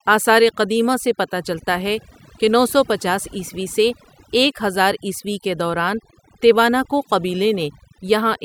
آثارِ قدیمہ سے پتہ چلتا ہے کہ نو سو پنچاس عیسوی سے ایک ہزار عیسوی کے دوران تیواناکو قبیلے نے یہاں